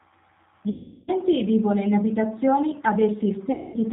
Gli studenti vivono in abitazioni ad essi specificatamente